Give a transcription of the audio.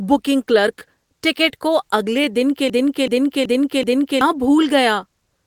Booking clerk ticket کو اگلے دن کے بھول گیا۔